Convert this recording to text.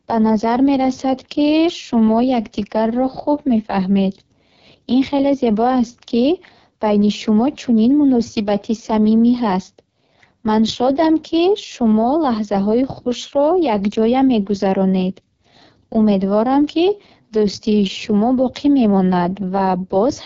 Ба назар мерасад, ки шумо якдигарро хуб мефаҳмед. Ин хеле зебо аст, ки байни шумо чунин муносибати самимӣ ҳаст. Ман шодам, ки шумо лаҳзаҳои хушро якҷоя мегузаронед. Умедворам, ки дӯстии шумо боқӣ мемонад ва боз